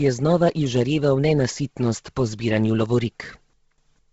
je znova izžareval nenasitnost po zbiranju lovorik.